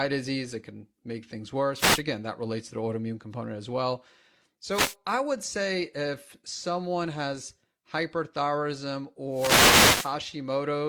eye disease, it can make things worse, which again, that relates to the autoimmune component as well. So I would say if someone has hyperthyroidism or Hashimoto's,